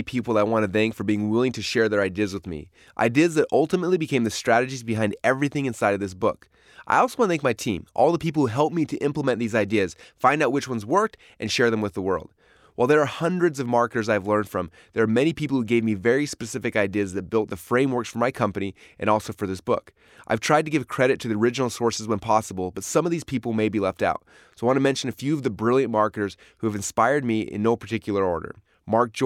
people I want to thank for being willing to share their ideas with me, ideas that ultimately became the strategies behind everything inside of this book. I also want to thank my team, all the people who helped me to implement these ideas, find out which ones worked, and share them with the world. While there are hundreds of marketers I've learned from, there are many people who gave me very specific ideas that built the frameworks for my company and also for this book. I've tried to give credit to the original sources when possible, but some of these people may be left out. So I want to mention a few of the brilliant marketers who have inspired me in no particular order. Mark